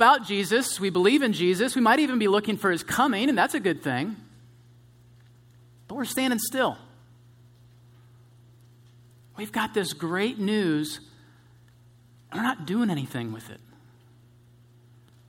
about Jesus, we believe in Jesus, we might even be looking for his coming, and that's a good thing. But we're standing still. We've got this great news, and we're not doing anything with it.